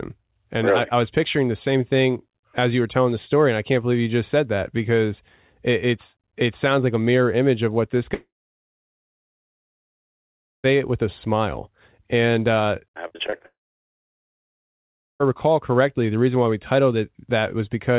him. And really? I, I, was picturing the same thing as you were telling the story. And I can't believe you just said that because it, it's it sounds like a mirror image of what this guy "Say It with a Smile," and uh, I have to check recall correctly, the reason why we titled it that was because